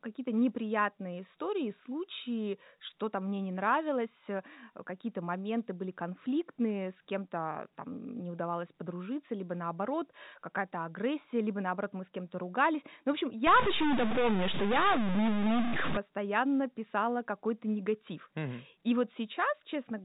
какие-то неприятные истории, случаи, что-то мне не нравилось, э, какие-то моменты были конфликтные, с кем-то там не удавалось подружиться, либо наоборот, какая-то агрессия, либо наоборот мы с кем-то ругались. Ну, в общем, я почему-то помню, что я в дневник постоянно писала какой-то негатив. Угу. И вот сейчас, честно